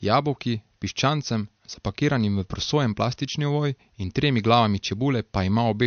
jabolki, piščancem, zapakiranim v prosojen plastični ovoj, in tremi glavami čebule pa ima